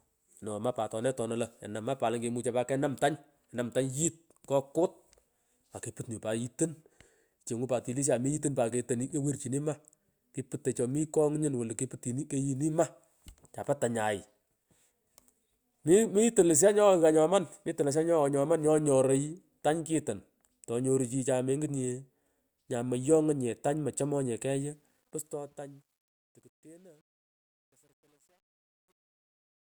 Kinoghoy ma tole tona lo, kena ma tomucho kenap tany kenam tany yil ngo kut akeput nyu pat yitun, kechenguy pat tilis chaminyitun ketoniy ketoirchini ma, keputoy chemi konyun wolu keputwini keghini ma chapo tangay mi mi tulisha nyonga nyomanimi tuliska nyonga ngoman nyo nyooy tany kitun, tanyoru chichay mengut nye, inyamayongou nye tany mochomoy nye kegh uu pustay tany tokutano ksur tulisha kitunanay